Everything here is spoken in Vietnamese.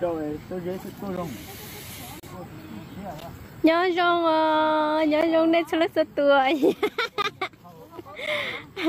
nhớ rong ờ, nhớ rong đây cho nó sợ tuổi